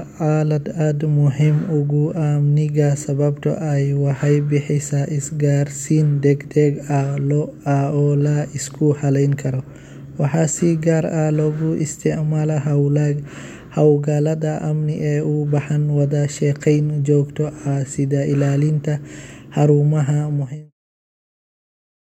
aalad aad u muhiim ah oo door weyn ka ciyaarta isgaarsiinta, wacyigelinta bulshada, iyo faafinta wararka. Inkasta oo teknoolojiyada casriga ah sida internet-ka iyo telefishanka ay horumar weyn sameeyeen, haddana raadiyaha weli wuxuu hayaa kaalmo muhiim